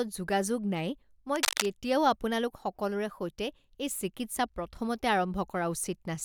যোগাযোগ নাই মই কেতিয়াও আপোনালোক সকলোৰে সৈতে এই চিকিৎসা প্ৰথমতে আৰম্ভ কৰা উচিত